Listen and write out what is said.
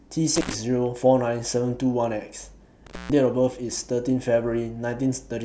T six Zero four nine seven two one X Date of birth IS thirteen February nineteen thirty